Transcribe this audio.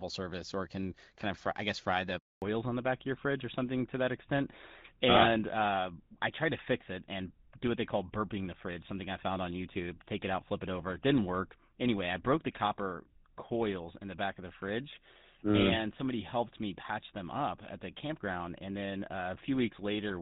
service, or can kind of, I guess, fry the coils on the back of your fridge or something to that extent. Ah. And, uh, uh, I tried to fix it and do what they call burping the fridge, something I found on YouTube. Take it out, flip it over. It didn't work. Anyway, I broke the copper coils in the back of the fridge mm. and somebody helped me patch them up at the campground and then uh, a few weeks later